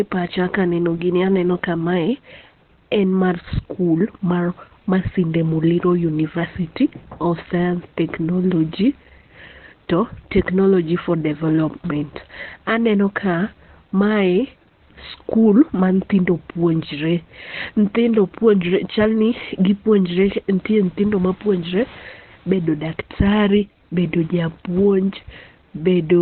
e pacha ka aneno gini aneno ka mae en mar skul mar masinde muliro university of science technology to technology of development. Aneno ka mae skul ma nyithindo puonjre nyithindo puonjre chal ni gi puonjre nitie nyithindo ma puonjre bedo daktari, bedo japuonj, bedo